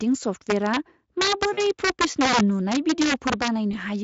सफ्टवेयारआ माबोरै प्रफेसनेल नुनाय भिडिय'फोर बानायनो हायो,